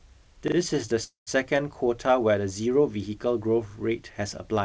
this is the second quarter where the zero vehicle growth rate has applied